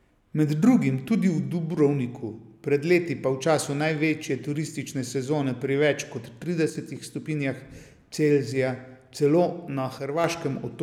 Med drugim tudi v Dubrovniku, pred leti pa v času največje turistične sezone pri več kot tridesetih stopinjah Celzija celo na hrvaškem